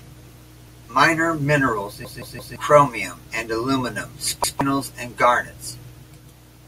Minor minerals include chromium and aluminium spinels and garnets.